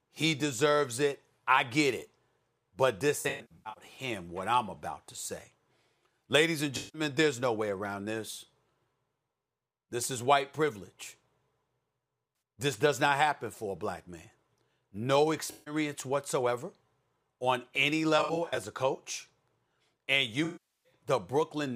He deserves it. I get it. But this ain't about him, what I'm about to say. Ladies and gentlemen, there's no way around this. This is white privilege. This does not happen for a black man. No experience whatsoever on any level as a coach, and you the Brooklyn